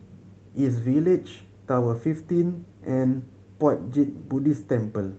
East Village Tower fifteen and Puat Jit Buddhist Temple